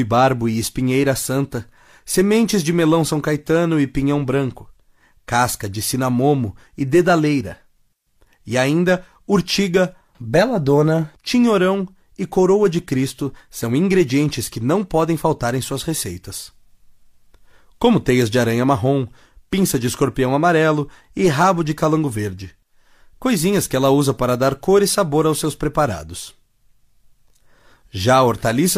ruibarbo e espinheira santa, sementes de melão São Caetano e pinhão branco, casca de cinamomo e dedaleira. E ainda urtiga, beladona, tinhorão e coroa de Cristo são ingredientes que não podem faltar em suas receitas. Como teias de aranha marrom, pinça de escorpião amarelo e rabo de calango verde. Coisinhas que ela usa para dar cor e sabor aos seus preparados. Já hortaliças